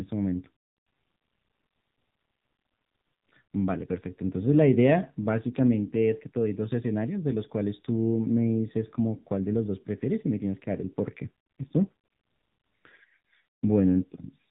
este momento. Vale, perfecto. Entonces la idea básicamente es que te doy dos escenarios de los cuales tú me dices como cuál de los dos prefieres y me tienes que dar el por qué. ¿Listo? Bueno, entonces,